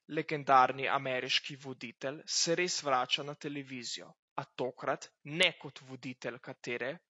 Legendarni ameriški voditelj se res vrača na televizijo, a tokrat ne kot voditelj katere